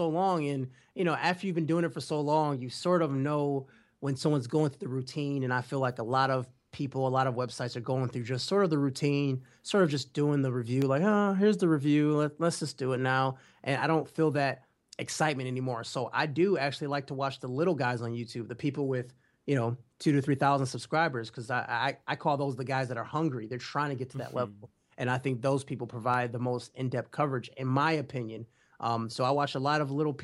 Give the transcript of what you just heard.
long. And, you know, after you've been doing it for so long, you sort of know when someone's going through the routine. And I feel like a lot of people, a lot of websites are going through just sort of the routine, sort of just doing the review, like, oh, here's the review. Let, let's just do it now. And I don't feel that excitement anymore. So I do actually like to watch the little guys on YouTube, the people with you know two to three thousand subscribers because I, I, I call those the guys that are hungry. They're trying to get to that mm-hmm. level, and I think those people provide the most in depth coverage, in my opinion. Um, so I watch a lot of little